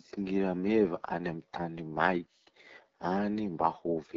hevitsin'ny rameva any amy tany maiky any mba ho